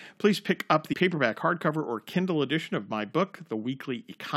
please pick up the paperback, hardcover, or Kindle edition of my book, The Weekly